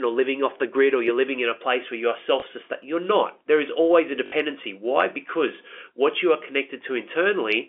or living off the grid or you're living in a place where you're self sustained, you're not. There is always a dependency. Why? Because what you are connected to internally